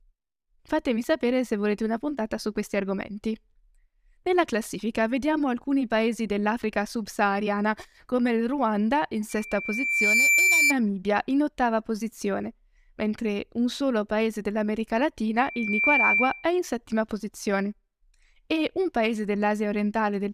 Fatemi sapere se volete una puntata su questi argomenti. Nella classifica vediamo alcuni paesi dell'Africa subsahariana, come il Ruanda in sesta posizione e la Namibia in ottava posizione, mentre un solo paese dell'America Latina, il Nicaragua, è in settima posizione. E un paese dell'Asia orientale e del